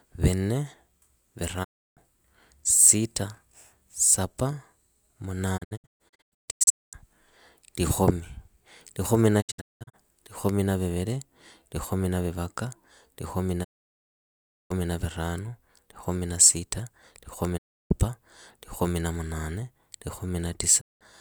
vinne. viranu. sita, sapa munane, tisa, likhomi. Likhomi na shilala, likhomi na viviri, likhomi na vivaka, likhomi na likhomi na vivaka, likhomi na vinne, likhomi na viranu, likhomi na sita, likhomi sapa, likhomi na munane, likhomi na tisa,